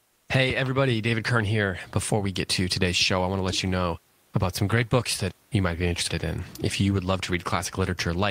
Hey, everybody, David Kern here. Before we get to today's show, I want to let you know about some great books that you might be interested in. If you would love to read classic literature like